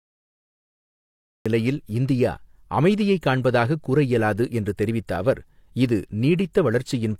நிலையில் இந்தியா, அமைதியை காண்பதாக கூறஇயலாது என்று தெரிவித்த அவர், இது நீடித்த வளர்ச்சியின்